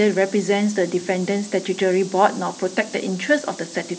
represents the defendant statutory board nor protects the interests of the statutory